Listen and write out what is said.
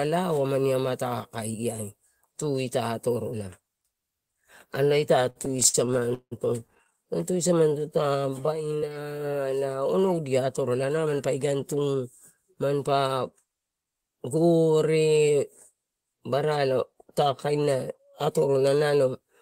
Tu ita atorola ala ita tusamanito, tutu samanito, babaina, ala, onoudia. Ita kaina atorola nalo